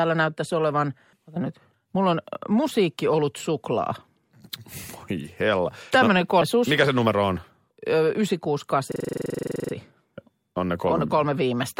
näyttäisi olevan, nyt, mulla on äh, musiikki ollut suklaa. Voi hella. Tämmöinen no, kolminaisuus. Mikä se numero on? 968. On ne kolme. On kolme viimeistä.